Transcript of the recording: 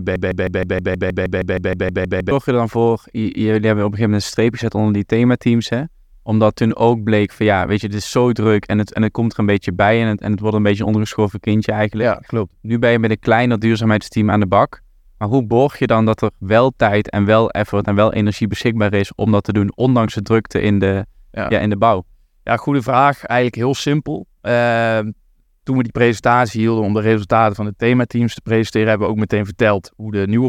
zorg je dan voor? Jullie hebben op een gegeven moment een streep gezet onder die themateams. Hè? Omdat toen ook bleek van ja, weet je, het is zo druk en het, en het komt er een beetje bij en het, en het wordt een beetje een ondergeschoven kindje eigenlijk. Ja, klopt. Nu ben je met een kleiner duurzaamheidsteam aan de bak. Maar hoe borg je dan dat er wel tijd en wel effort en wel energie beschikbaar is om dat te doen, ondanks de drukte in de, ja. in de bouw? Ja, goede vraag. Eigenlijk heel simpel. Ehm, toen we die presentatie hielden om de resultaten van de themateams te presenteren, hebben we ook meteen verteld hoe de nieuwe